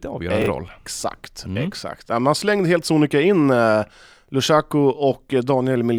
lite avgörande roll. Exakt, mm. exakt. Man slängde helt sonika in eh, Lushaku och Daniel